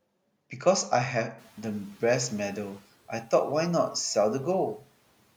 because I had the brass medal I thought why not sell the gold